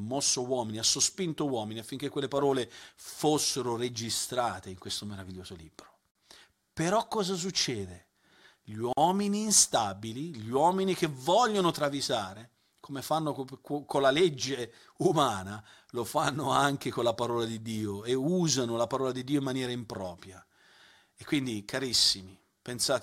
mosso uomini, ha sospinto uomini affinché quelle parole fossero registrate in questo meraviglioso libro. Però cosa succede? Gli uomini instabili, gli uomini che vogliono travisare, come fanno con la legge umana, lo fanno anche con la parola di Dio e usano la parola di Dio in maniera impropria. E quindi, carissimi, pensate